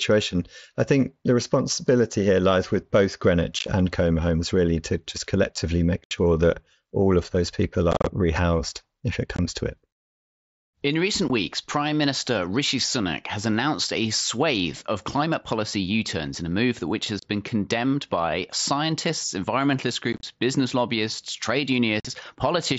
situation. I think the responsibility here lies with both Greenwich and Comer Homes, really, to just collectively make sure that all of those people are rehoused if it comes to it. In recent weeks, Prime Minister Rishi Sunak has announced a swathe of climate policy U turns in a move that which has been condemned by scientists, environmentalist groups, business lobbyists, trade unionists, politicians,